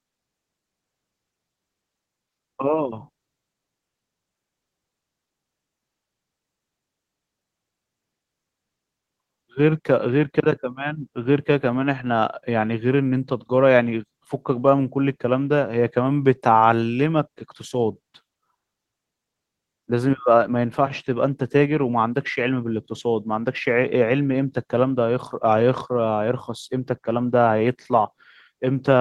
اه غير ك... غير كده كمان غير كده كمان احنا يعني غير ان انت تجارة يعني فكك بقى من كل الكلام ده هي كمان بتعلمك اقتصاد لازم يبقى ما ينفعش تبقى انت تاجر وما عندكش علم بالاقتصاد ما عندكش ع- علم امتى الكلام ده هيخر... هيخر... هيرخص امتى الكلام ده هيطلع امتى